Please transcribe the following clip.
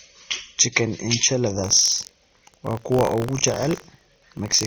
Chicken enchiladas waa kuwa ugu jecel Mexico.